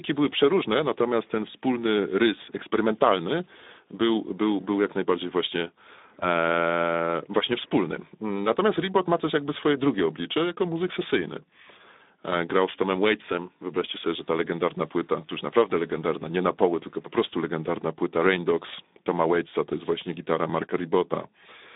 były przeróżne, natomiast ten wspólny rys eksperymentalny był, był, był jak najbardziej właśnie E, właśnie wspólny. Natomiast Ribot ma coś jakby swoje drugie oblicze jako muzyk sesyjny. E, grał z Tomem Waitsem, wyobraźcie sobie, że ta legendarna płyta, to już naprawdę legendarna, nie na poły, tylko po prostu legendarna płyta Rain Dogs Toma Waitsa, to jest właśnie gitara Marka Ribota.